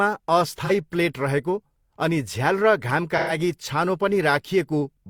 अस्थायी प्लेट रहेको अनि झ्याल र घामका लागि छानो पनि राखिएको